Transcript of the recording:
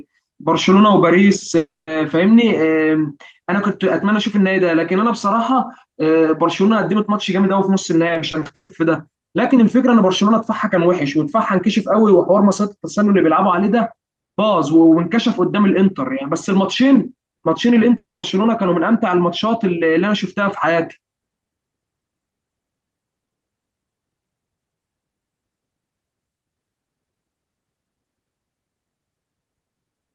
برشلونة وباريس آه، فاهمني آه، انا كنت اتمنى اشوف النهائي ده لكن انا بصراحة آه، برشلونة قدمت ماتش جامد قوي في نص النهائي مش هنختلف في ده لكن الفكرة ان برشلونة دفاعها كان وحش ودفاعها انكشف قوي وحوار مسات التسلل اللي بيلعبوا عليه ده باظ و- وانكشف قدام الانتر يعني بس الماتشين ماتشين الانتر وبرشلونة كانوا من امتع الماتشات اللي اللي انا شفتها في حياتي